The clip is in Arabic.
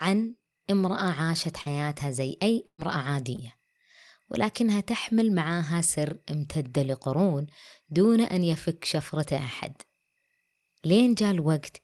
عن امرأة عاشت حياتها زي أي امرأة عادية ولكنها تحمل معاها سر امتد لقرون دون أن يفك شفرته أحد لين جاء الوقت